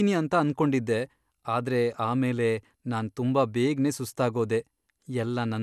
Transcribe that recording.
ಅಂತ ಅನ್ಕೊಂಡಿದ್ದೆ, ಆದ್ರೆ ಆಮೇಲೆ ನಾನ್ ತುಂಬಾ ಬೇಗ್ನೇ ಸುಸ್ತಾಗೋದೆ, ಎಲ್ಲ